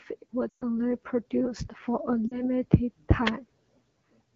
was only produced for a limited time.